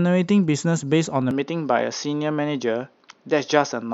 generating business based on a meeting by a senior manager that's just a normal